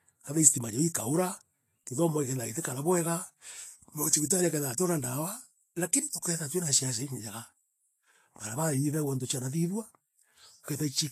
kethea i stima jaiu ikaura, kithomo gikeethira gitikara bwega, machibitari jakeethira jationa ndaawa, lakini tukethira twina ciaca iinjega, barabara ithiithagua joonto ciana thiithua. ukethira ichiikirwe